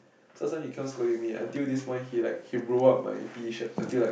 so he keep on scolding until this morning he like he roll up my P_E shirt until like